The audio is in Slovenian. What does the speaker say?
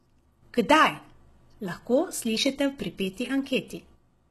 Kdaj, lahko slišite v pripeti anketi.